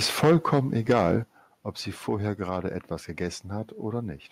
es vollkommen egal, ob sie vorher gerade etwas gegessen hat oder nicht.